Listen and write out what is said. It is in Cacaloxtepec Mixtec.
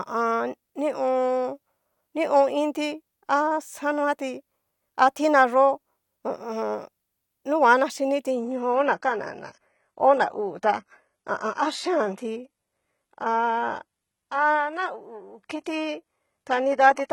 a an. nion nion inti, ha xanaoti a tina yó ho o on. nunguan na chiniti ñoo, na kana ná ho na ú tá ha a an. a yian ti ha na hu u kiti ta nidati ta